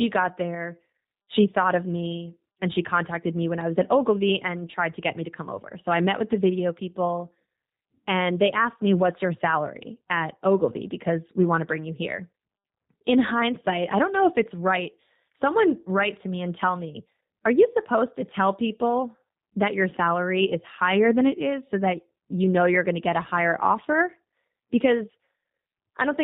got there, she thought of me and she contacted me when I was at Ogilvy and tried to get me to come over. So I met with the video people and they asked me, What's your salary at Ogilvy? Because we want to bring you here in hindsight, I don't know if it's right. Someone write to me and tell me, are you supposed to tell people that your salary is higher than it is so that you know you're going to get a higher offer? Because I don't